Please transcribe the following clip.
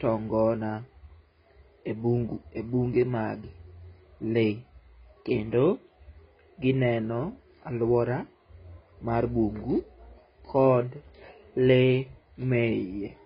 tongona e bung e bunge mag lee kendo gineno aluora mar bungu kod lee me iye.